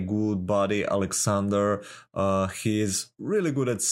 good buddy Alexander. Uh, he's really good at